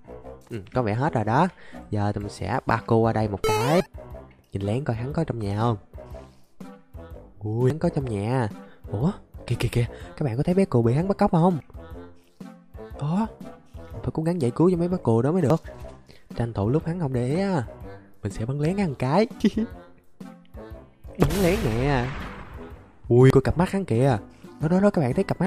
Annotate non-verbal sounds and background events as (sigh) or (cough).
ừ, có vẻ hết rồi đó giờ thì mình sẽ ba cô qua đây một cái nhìn lén coi hắn có trong nhà không ui hắn có trong nhà ủa kìa kìa kìa các bạn có thấy bé cừu bị hắn bắt cóc không đó phải cố gắng giải cứu cho mấy bác cừu đó mới được tranh thủ lúc hắn không để ý á mình sẽ bắn lén ăn cái (laughs) bắn lén nè ui coi cặp mắt hắn kìa nó đó đó các bạn thấy cặp